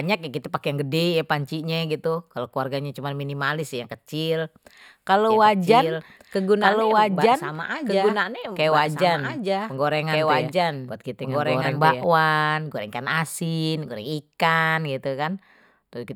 gede kite pakeyyang gede ya pancinya gitu kalau keluarganya cuman minimalis ya kecil, kalau wajan kegunaannya mbak sama aja kayak wajan penggorengan tuh ye buat kite ngegoreng bakwan, goreng ikan asin, goreng ikan gitu kan kalau